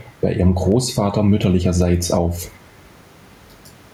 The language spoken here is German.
bei ihrem Großvater mütterlicherseits auf.